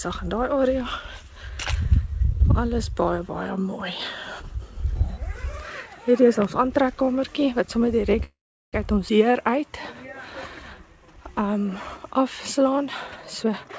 besig in daai area. Alles baie baie mooi. Hier is ons aantrekkamertjie wat sommer direk uit ons deur uit. Ehm um, afslaan. So